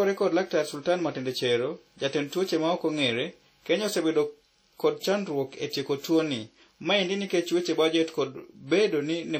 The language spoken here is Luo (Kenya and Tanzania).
kod laktar Sultani Matendechero jatend tuoche ma ok ong'ere, Kenya osebedo kod chandruok e tieko tuoni. Maendi nikech weche bajet kod bedo ni ne